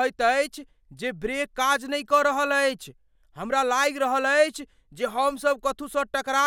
कहैत अछि जे ब्रेक काज नहि कऽ रहल अछि। हमरा लागि रहल अछि जे हमसभ कथू स टकराय